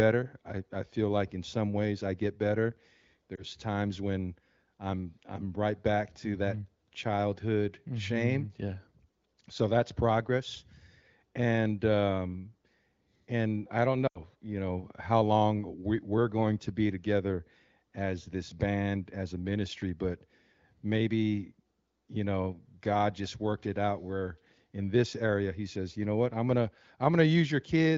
better I, I feel like in some ways i get better there's times when i'm i'm right back to that mm-hmm. childhood mm-hmm. shame yeah so that's progress and um, and I don't know, you know, how long we, are going to be together as this band, as a ministry, but maybe, you know, God just worked it out where in this area he says, you know what, I'm gonna I'm gonna use your kids,